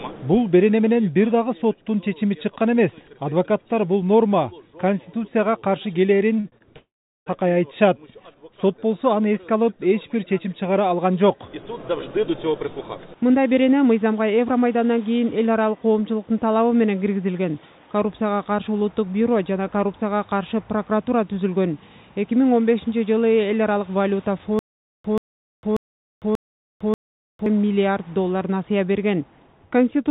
бул берене менен бир дагы соттун чечими чыккан эмес адвокаттар бұл норма конституцияға қаршы келерин тақай айтышат сот болсо аны эске алып эч бир чечим чыгара алган жок и суд завжди до цього прислухався мындай берене мыйзамга евромайдандан кийин эл аралык коомчулуктун талабы менен киргизилген коррупцияга каршы улуттук бюро жана коррупцияга каршы прокуратура түзүлгөн 2015 миң он жылы эл аралык валюта фонду миллиард доллар насыя берген конституциялык